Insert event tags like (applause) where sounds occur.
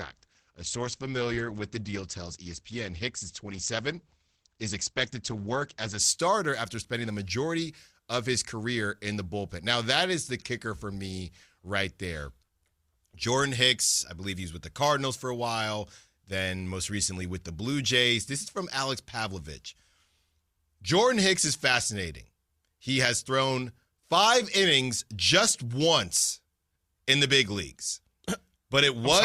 A source familiar with the deal tells ESPN Hicks is 27, is expected to work as a starter after spending the majority of his career in the bullpen. Now, that is the kicker for me right there. Jordan Hicks, I believe he was with the Cardinals for a while, then most recently with the Blue Jays. This is from Alex Pavlovic. Jordan Hicks is fascinating. He has thrown five innings just once in the big leagues, (clears throat) but it was